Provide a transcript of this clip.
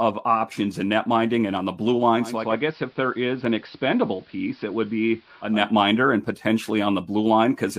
of options in net minding and on the blue line. So I guess if there is an expendable piece, it would be a net minder and potentially on the blue line. Because